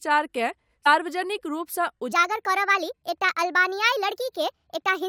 भ्रष्टाचारकेँ सार्वजनिक रूपसँ उजागर करयवाली, एकटा अल्बानियाइ लड़की केर, एकटा